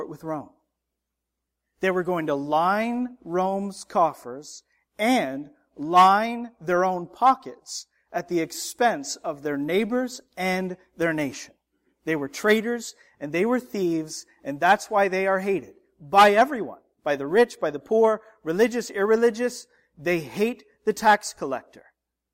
with Rome. They were going to line Rome's coffers and line their own pockets at the expense of their neighbors and their nation. They were traitors and they were thieves and that's why they are hated by everyone, by the rich, by the poor, religious, irreligious. They hate the tax collector